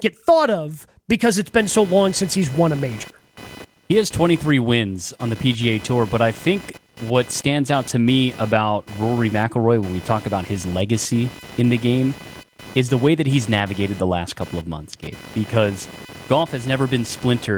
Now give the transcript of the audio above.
get thought of because it's been so long since he's won a major. He has 23 wins on the PGA Tour, but I think what stands out to me about Rory McIlroy when we talk about his legacy in the game is the way that he's navigated the last couple of months, Gabe, because golf has never been splintered